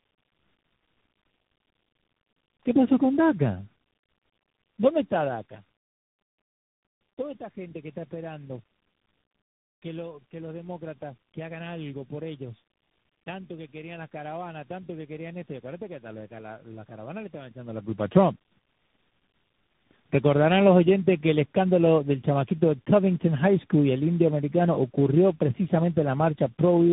¿Qué pasó con DACA? ¿Dónde está DACA? Toda esta gente que está esperando que, lo, que los demócratas que hagan algo por ellos tanto que querían las caravanas, tanto que querían esto. Y acuérdate que hasta de las caravanas le estaban echando la culpa a Trump. Recordarán los oyentes que el escándalo del chamaquito de Covington High School y el indio americano ocurrió precisamente en la marcha pro vida